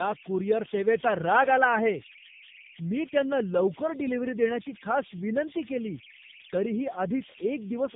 Courier सेवेचा राग आला आहे. मी त्यांना लवकर डिलीव्हरी देण्याची खास विनंती केली तरीही आधीच एक दिवस